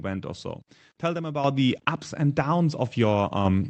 event or so. Tell them about the ups and downs of your um,